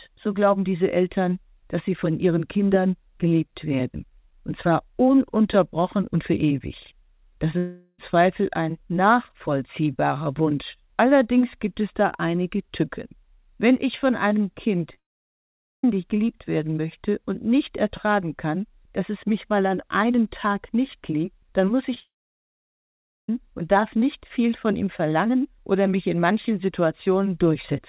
so glauben diese Eltern, dass sie von ihren Kindern geliebt werden. Und zwar ununterbrochen und für ewig. Das Zweifel ein nachvollziehbarer Wunsch. Allerdings gibt es da einige Tücken. Wenn ich von einem Kind ständig geliebt werden möchte und nicht ertragen kann, dass es mich mal an einem Tag nicht liebt, dann muss ich und darf nicht viel von ihm verlangen oder mich in manchen Situationen durchsetzen.